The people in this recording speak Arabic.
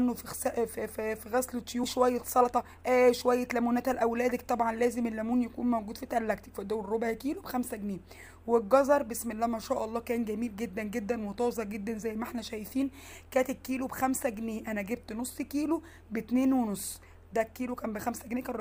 في, خس... في, في, في غسل طيور شويه سلطه آه شويه ليمونات لاولادك طبعا لازم الليمون يكون موجود في تلاجتك فدول ربع كيلو بخمسة جنيه والجزر بسم الله ما شاء الله كان جميل جدا جدا وطازه جدا زي ما احنا شايفين كانت الكيلو بخمسة جنيه انا جبت نص كيلو باتنين ونص ده الكيلو كان بخمسة جنيه كان